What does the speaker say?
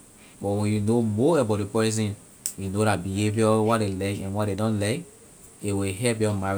but when you know more about ley person you know la behavior what ley like and what they don’t like a will help your marriage